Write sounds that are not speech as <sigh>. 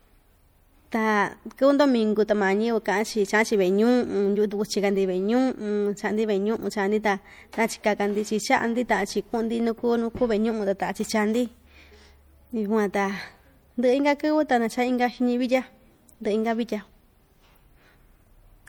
Ta kɨvɨ ndomingu ta maa ñiyɨvɨ kaꞌan‑chi chaꞌan‑chi veꞌe ñuꞌu ndyuꞌu tuku chika‑ndi veñuꞌu chaꞌa‑ndi veꞌe ñuꞌu chaꞌa‑ndi ta taꞌa‑chi kaka‑ndi chiꞌin chaꞌa‑ndi taꞌa‑chi kuꞌun‑ndi nuu kuu nuu kuu veꞌe ñuꞌu ta taꞌa‑chi chaa‑ndi yukuan ta ndɨꞌɨ inka kɨvɨ ta nachaa inka xiñi vitya ndɨꞌɨ inka vitya <noise>